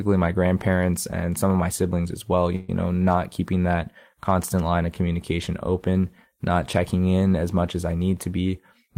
my grandparents and some of my siblings as well, you know, not keeping that constant line of communication open, not checking in as much as I need to be,